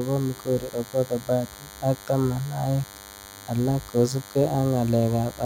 nebo migori Okoth Obado ak taman aeng alak kosiibge ak ngalek ab